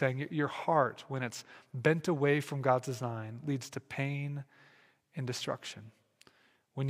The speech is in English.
saying your heart, when it's bent away from God's design, leads to pain and destruction. When